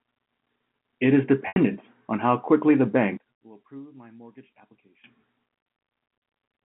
It is dependent on how quickly the bank will approve my mortgage application.